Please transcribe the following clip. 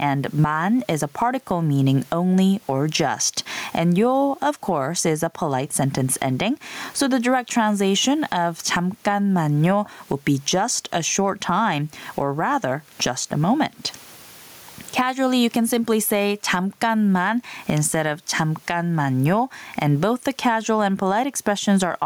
and man is a particle meaning only or just. And yo, of course, is a polite sentence ending. So the direct translation of 잠깐만요 would be just a short time, or rather, just a moment. Casually, you can simply say 잠깐만 instead of 잠깐만요, and both the casual and polite expressions are